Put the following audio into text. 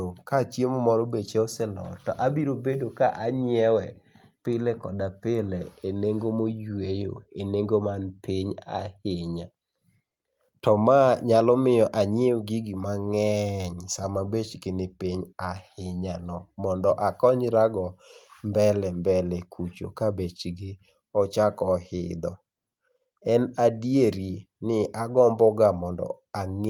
ka chiemo moro beche oselor, to abiro bedo ka ang'iewe pile koda pile enengo moyueyo, nengo man piny ahinya. To ma nyalo miyo anyiew gigi mang'eny sama bechgi nipiny ahinyano mondo akonyrago mbele mbele kucho kabechgi ochako oidho. En adieri ni agomboga mondo